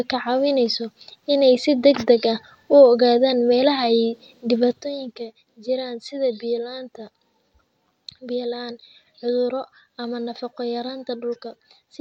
dhirta, iyo meelaha ay cayayaanku saameeyeen. Tani waxay u oggolaaneysaa in si dhaqso ah oo sax ah loo qaato go’aanno, taasoo yaraynaysa khasaaraha isla markaana kordhinaysa wax-soo-saarka. Internet-ka ayaa sidoo kale fududeeya isgaarsiinta, wacyi-gelinta, iyo helidda xogta cimilada ama